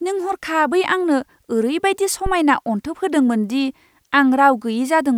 नों हरखाबै आंनो ओरैबादि समायना अनथोब होदोंमोन दि आं राव गोयि जादोंमोन।